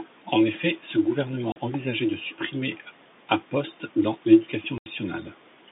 En effet, ce gouvernement envisageait de supprimer à postes dans l'Éducation nationale.